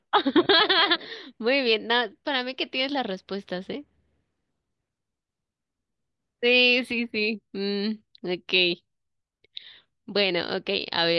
Muy bien, no, para mí que tienes las respuestas, ¿eh? Sí, sí, sí. Mm, ok, bueno, ok, a ver,